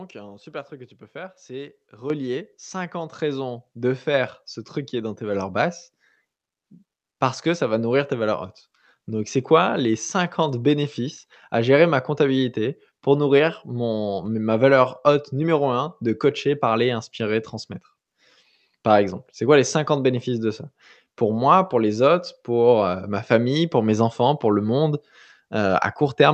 un super truc que tu peux faire, c'est relier 50 raisons de faire ce truc qui est dans tes valeurs basses parce que ça va nourrir tes valeurs hautes. Donc, c'est quoi les 50 bénéfices à gérer ma comptabilité pour nourrir mon, ma valeur haute numéro un de coacher, parler, inspirer, transmettre. Par exemple, c'est quoi les 50 bénéfices de ça Pour moi, pour les autres, pour euh, ma famille, pour mes enfants, pour le monde, euh, à court terme,